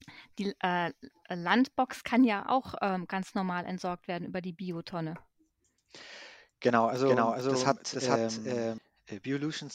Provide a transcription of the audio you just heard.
die äh, Landbox kann ja auch ähm, ganz normal entsorgt werden über die Biotonne. Genau, also das hat ähm, Biolutions